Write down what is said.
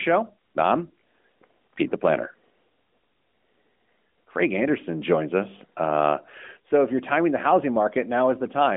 Show. Dom. Pete the Planner. Craig Anderson joins us. Uh, so if you're timing the housing market, now is the time.